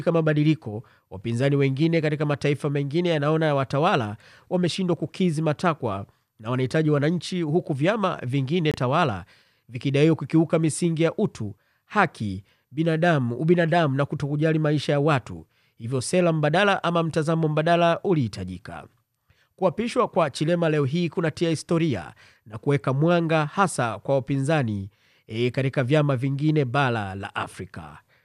mabadiliko. Wapinzani wengine katika mataifa mengine yanaona watawala wameshindwa kukizi matakwa na wanahitaji wananchi, huku vyama vingine tawala vikidaiwa kukiuka misingi ya utu, haki binadamu, ubinadamu na kutokujali maisha ya watu hivyo sera mbadala ama mtazamo mbadala ulihitajika. Kuapishwa kwa Chilema leo hii kunatia historia na kuweka mwanga hasa kwa wapinzani e, katika vyama vingine bara la Afrika.